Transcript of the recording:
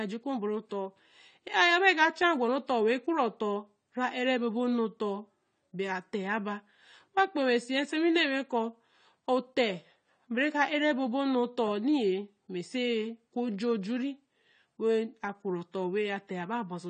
j̄u ku o-bor ru oton. aā ya ba eka cha gwa oton wen ku re oton ra ere bo. be nu oton be a re ya ba wa kpe wen sī ya nsīewī na wa ko oHe be re ka e re bo be nu oton wen nī. mm̄e se o ku j̄ur j̄ure wa kure oton wen aHe ya ba a ba oso